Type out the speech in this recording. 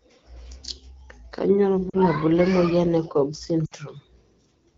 kanyio ibulabul lemoyian e Cobb syndrome?